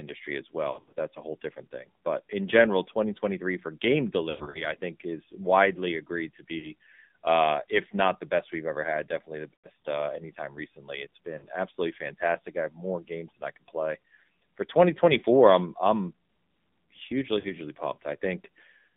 industry as well, but that's a whole different thing. But in general, 2023 for game delivery, I think, is widely agreed to be, uh, if not the best we've ever had, definitely the best uh, anytime recently. It's been absolutely fantastic. I have more games than I can play. For 2024, I'm I'm hugely hugely pumped. I think